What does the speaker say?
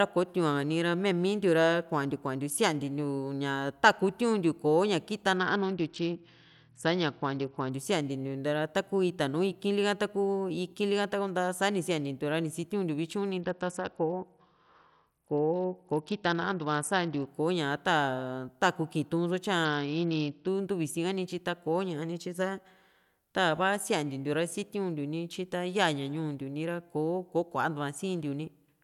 ko tiunkani ra mia mintiu ra kuantiu kuantiu siantentiu ña ta kutuntiu kò´o ña kita na´a nuntiu tyi sa ña kuantiu kuantiu siantentiu ra ta kuu ita nùù iki´n li´ha taku iki´n ha nta tani siantentiu ra sitiuntiu vityuni ra ta´sa kò´o ko ko kita nantua santiu koña ta ta kuki tuun tya ini tu ntu visi ka ni tyi ta koña nityi sa ta va siantentiu ra sitiuntiu ni tyi ta yaa ña ñuu ntiu ni ra kò´o kò´o kuntua sintiu ni